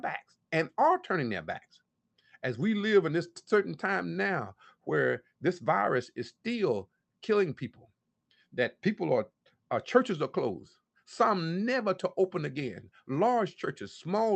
backs and are turning their backs. As we live in this certain time now where this virus is still killing people, that people are, churches are closed, some never to open again. Large churches, small